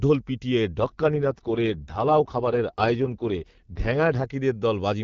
পিটিয়ে, ঢক্কানিনাদ করে, ঢালাও খাবারের আয়োজন করে ঢ্যাঙা ঢাকিদের দ‍‍‍ল